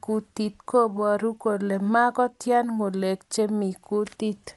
kutiit kobaru kolee makotyaa ng'ulek chemii kutiit